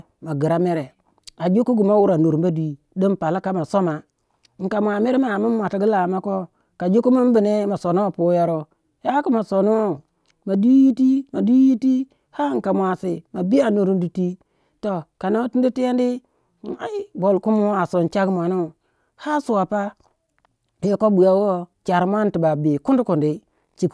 ma gira mere, a jukugu mau wurei nurumba dwi din palaka ma soma in ka mua mere ma amin muatigu lahmo koh ka jukumun bu ne ma sono puyoru ya ku ma sonuwau ma dwi yiti ma dwi yiti, ar ka muasi ma biya nurunditi toh ka noh tinditendi kin ai bolkumi woh a son chagu muanu ar suwa pa yoko buyawoh char muan tibak bii kundi kundi chika